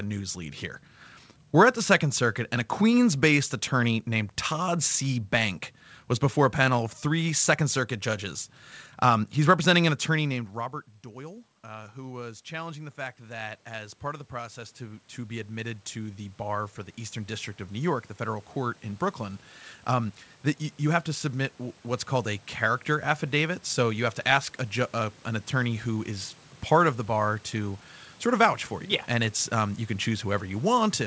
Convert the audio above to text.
news lead here. We're at the Second Circuit, and a Queens based attorney named Todd C. Bank was before a panel of three Second Circuit judges. Um, he's representing an attorney named Robert Doyle, uh, who was challenging the fact that, as part of the process to, to be admitted to the bar for the Eastern District of New York, the federal court in Brooklyn, um, that you, you, have to submit what's called a character affidavit. So you have to ask a ju- uh, an attorney who is part of the bar to sort of vouch for you. Yeah. And it's um, you can choose whoever you want.